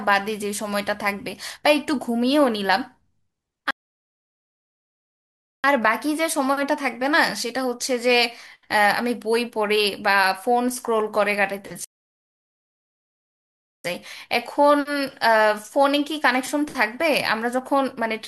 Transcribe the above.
বাদে যে সময়টা থাকবে বা একটু ঘুমিয়েও নিলাম আর বাকি যে সময়টা থাকবে না সেটা হচ্ছে যে আহ, আমি বই পড়ে বা ফোন স্ক্রোল করে কাটাতে চাই এখন আহ, ফোনে কি কানেকশন থাকবে আমরা যখন মানে